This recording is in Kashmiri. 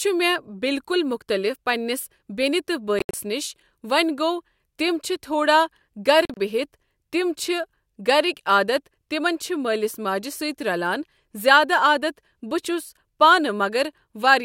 چھُ مےٚ بالکُل مختٔلِف پننِس بیٚنہِ تہٕ بٲیِس نِش وۄنۍ گٚوو تِم چھِ تھوڑا گرِ بہتھی تِمن چھِ گرِکی عادت تِمن چھِ مٲلس ماجہِ سۭتی رلان زیادٕ عادت بہٕ چھُس پانہٕ مگر واریاہ